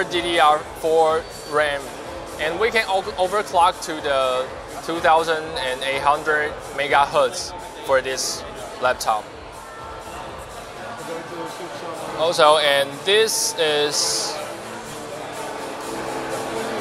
DDR4 RAM. And we can overclock to the 2,800 megahertz for this laptop. Also, and this is